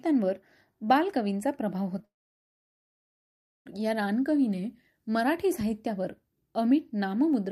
कवितांवर बालकवींचा प्रभाव होता या रानकवीने मराठी साहित्यावर अमिट नाममुद्रा